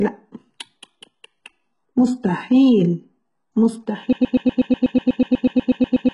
لا تو تو تو تو مستحيل مستحيل